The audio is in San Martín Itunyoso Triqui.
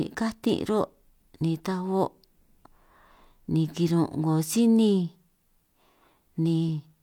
katin' ro' ni ta o' ni kirun' 'ngo sinin ni